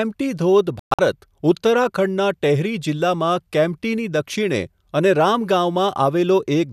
કેમ્પ્ટી ધોધ, ભારત, ઉત્તરાખંડનાં ટેહરી જિલ્લામાં કેમ્પ્ટીની દક્ષિણે અને રામ ગાંવમાં આવેલો એક